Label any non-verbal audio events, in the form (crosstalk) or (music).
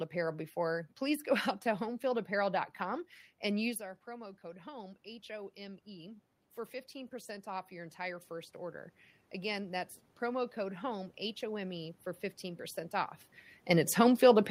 Apparel before, please go (laughs) out to homefieldapparel.com and use our promo code HOME, H O M E, for 15% off your entire first order. Again, that's promo code HOME, H O M E, for 15% off. And it's